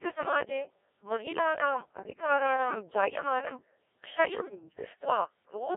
आधुनिकसमाजे महिलानाम् अधिकाराणां जायमानं क्षयं द्रष्ट्वा क्रोधः